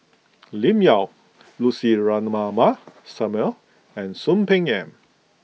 Lim Yau Lucy Ratnammah Samuel and Soon Peng Yam